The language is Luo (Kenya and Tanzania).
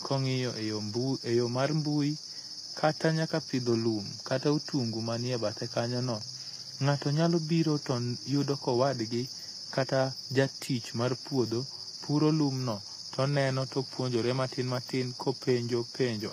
ka ong'iyo eyo mar mbui kata nyaka pidho lum kata otungu manie bathe kanyono. Ng'ato nyalo biro to yudo ka owadgi kata jatich mar puodho puro lumbno to oneno to opuonjore matin matin kopenjo enjo